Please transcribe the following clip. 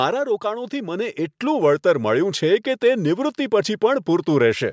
મારા રોકાણોથી મને એટલું વળતર મળ્યું છે કે તે નિવૃત્તિ પછી પણ પૂરતું રહેશે.